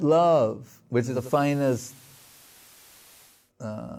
love, which is the finest